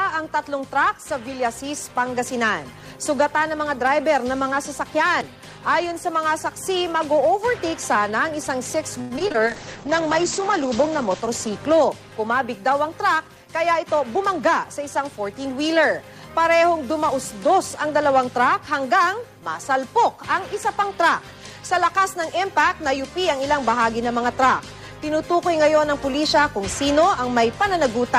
ang tatlong truck sa Villasis, Pangasinan. Sugatan ng mga driver ng mga sasakyan. Ayon sa mga saksi, mag-overtake sana ang isang six-wheeler ng may sumalubong na motorsiklo. Kumabig daw ang truck, kaya ito bumangga sa isang 14-wheeler. Parehong dumausdos ang dalawang truck hanggang masalpok ang isa pang truck. Sa lakas ng impact, nayupi ang ilang bahagi ng mga truck. Tinutukoy ngayon ng pulisya kung sino ang may pananagutan